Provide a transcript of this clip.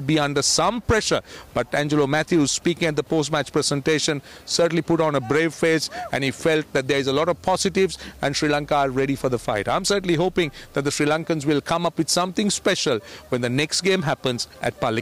be under some pressure. But Angelo Mathews, speaking at the post-match presentation, certainly put on a brave face and he felt that there is a lot of positives and Sri Lanka are ready for the fight. I'm certainly hoping that the Sri Lankans will come up with something special when the next game happens at